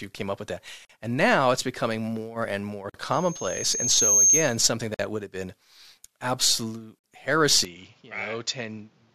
you came up with that. And now it's becoming more and more commonplace. And so, again, something that would have been absolute heresy, you right. know, 10